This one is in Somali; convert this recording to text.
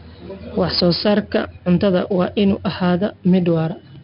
Wax-soo-saarka cuntadu waa inuu ahaadaa mid waara.